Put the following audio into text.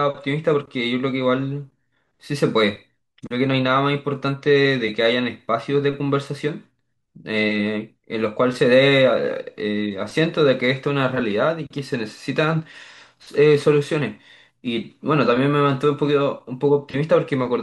optimista, porque yo creo que igual sí se puede. Creo que no hay nada más importante de que hayan espacios de conversación eh, en los cuales se dé eh, eh, asiento de que esto es una realidad y que se necesitan eh, soluciones. Y bueno, también me mantuve un poquito, un poco optimista porque me acordé